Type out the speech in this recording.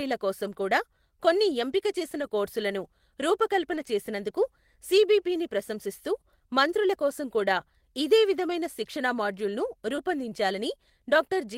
కోసం కూడా కొన్ని ఎంపిక చేసిన కోర్సులను రూపకల్పన చేసినందుకు సిబిపిని ప్రశంసిస్తూ, మంత్రుల కోసం కూడా ఇదే విధమైన శిక్షణా మాడ్యూల్ను రూపొందించాలని డాక్టర్